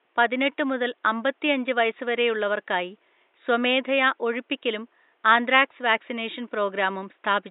പതിനെട്ട് മുതൽ അമ്പത്തിഅഞ്ച് വയസ്സുവരെയുള്ളവർക്കായി സ്വമേധയാ ഒഴിപ്പിക്കലും ആന്ത്രാക്സ് വാക്സിനേഷൻ പ്രോഗ്രാമും സ്ഥാപിച്ചു.